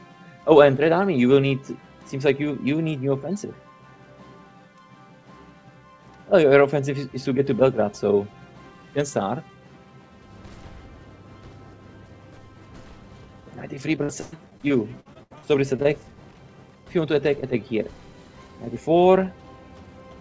Oh, and Red Army, you will need... Seems like you, you need new offensive. Well, oh, your offensive is, to get to Belgrade, so... You can start. 93% you. Stop this attack. If you want to attack, attack here. 94.